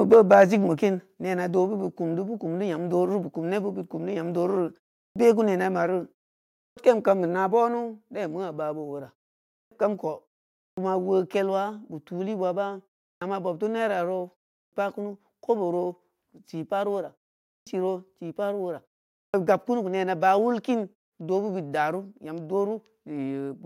beu boo baah signbe kin nena dooh be beu kum de beu kum teu nyam doohri geu beu kum nebeud beu kum teu nyam doohruri be ku nena mari kem kam ina bobnu dai meu’a baah boo wora neb kam keh beu ma beu woo kel wa beu tuu lib wa ba nya bob teu neraro pa ku koboro kud ti paru wora sisiso ti paruwora beu gab kunu keu nena baah wul kin doohbu beud daru nyam dooru beu